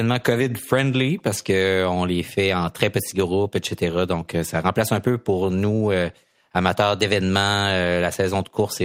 événements COVID-friendly parce qu'on les fait en très petits groupes, etc. Donc, ça remplace un peu pour nous amateurs d'événements, euh, la saison de course et